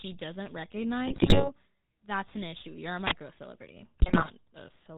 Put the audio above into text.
she doesn't recognize you, that's an issue. You're a micro celebrity. You're not a